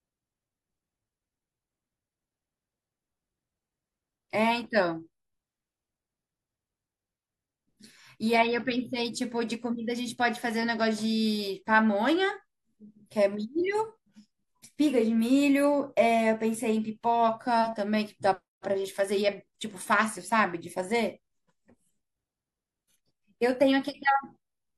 É, então. E aí eu pensei, tipo, de comida a gente pode fazer um negócio de pamonha, que é milho, espiga de milho. é, eu pensei em pipoca também, que dá pra gente fazer e é, tipo, fácil, sabe, de fazer. Eu tenho aquele